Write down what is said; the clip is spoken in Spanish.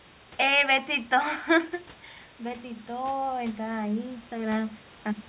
Eh, Betito. Betito, entrar a Instagram, hacer